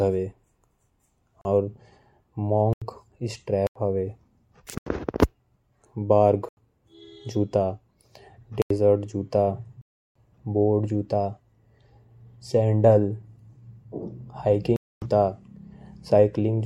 डेजर्ट जूता, हाइकिंग जूता। साइकलिंग